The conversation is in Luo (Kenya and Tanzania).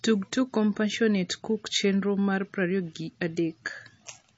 tug tuk compassionate cook chenro mar prario gi adek